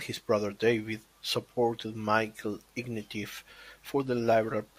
his brother David supported Michael Ignatieff for the Liberal